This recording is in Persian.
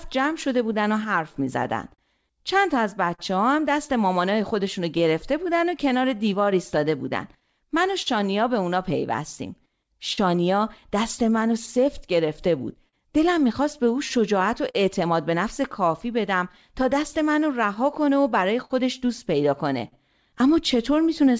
جمع شده بودند و حرف می زدن. چند تا از بچه ها هم دست مامانای خودشونو گرفته بودند و کنار دیوار ایستاده بودن. من و شانیا به اونا پیوستیم. شانیا دست منو سفت گرفته بود دلم میخواست به او شجاعت و اعتماد به نفس کافی بدم تا دست منو رها کنه و برای خودش دوست پیدا کنه اما چطور میتونستم